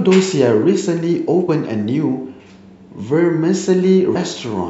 Theodocia recently opened a new vermicelli restaurant